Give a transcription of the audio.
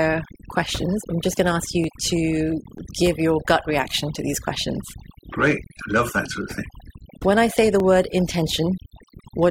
fire questions. I'm just going to ask you to give your gut reaction to these questions. Great. I love that sort of thing. When I say the word intention, what